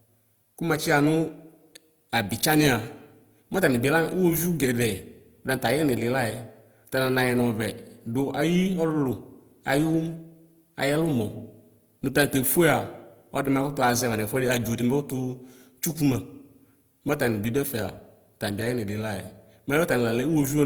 kʋmatsi xanʋ abitsa nia mɔtanibila iwoviʋ gɛdɛ atanitayɛ nili layɛ ɔtananayɛ nɔvɛ dʋ ayi ɔwlʋ ayʋ ayɛlʋ mɔ nʋ tani tefua ɔdi makʋtuazɛ ma nɛfɛdi adzodi makʋtʋ tsʋkʋ ma mɔtani bidʋ ɛfɛa tani bi aye nili layɛ mɛ ɔtani lalɛ uwoviu